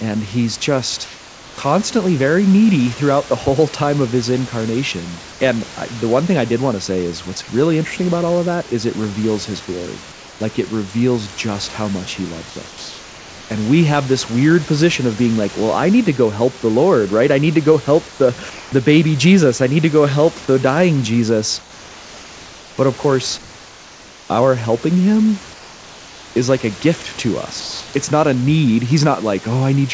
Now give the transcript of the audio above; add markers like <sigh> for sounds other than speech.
And he's just constantly very needy throughout the <laughs> whole time of his incarnation. And I, the one thing I did want to say is what's really interesting about all of that is it reveals his glory like it reveals just how much he loves us. And we have this weird position of being like, well, I need to go help the Lord, right? I need to go help the the baby Jesus. I need to go help the dying Jesus. But of course, our helping him is like a gift to us. It's not a need. He's not like, "Oh, I need